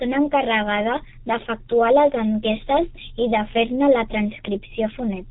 encarregada d'efectuar les enquestes i de fer-ne la transcripció fonètica.